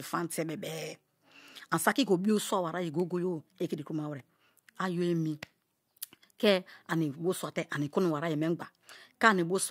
fam te bebe-e ani saki i̱ ke obio swawariye goye-goye i kiri kuro ma were. Ayo emi, ke anibio swate ani kunu warei mengba, ke ani bu